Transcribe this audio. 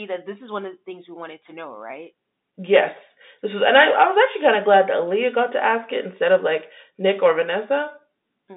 that this is one of the things we wanted to know, right? Yes. This was and I, I was actually kind of glad that Aaliyah got to ask it instead of like Nick or Vanessa.